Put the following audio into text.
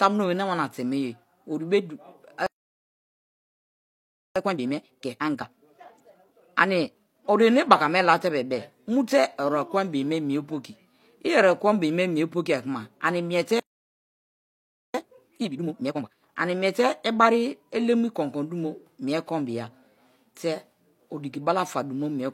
Tamu̱no̱be̱ wamina te̱me̱ye̱ oribe̱ eqwen bibi me̱ ke̱ anga ani̱ oruenebaka me̱ mie̱ late̱bebe-e̱ mute̱ oru̱ekwe̱n bi̱me̱ mie̱ po̱ki̱ i̱ oru̱kwe̱n bime̱ mie̱ poki̱ kuma ani mie te̱ i̱ ibidumo̱ mi̱e̱ ikomba animiete ibari elem ikonkon du̱mo̱ mi̱e̱ konbia. Te̱ odikibala du̱mo̱ mi̱e̱